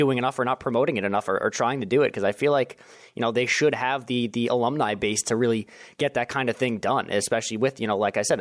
doing enough or not promoting it enough or, or trying to do it because I feel like you know they should have the the alumni base to really get that kind of thing done, especially with you know like I said,